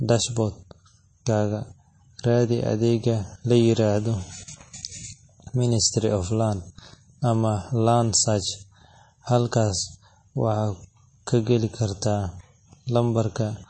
dashboard-kaaga, raadi adeegga la yiraahdo Ministry of Lands ama Land Search. Halkaas waxaad ku geli kartaa lambarka